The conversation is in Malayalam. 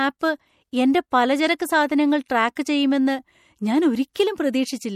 ആപ്പ് എന്‍റെ പലചരക്ക് സാധനങ്ങൾ ട്രാക്ക് ചെയ്യുമെന്ന് ഞാൻ ഒരിക്കലും പ്രതീക്ഷിച്ചില്ല.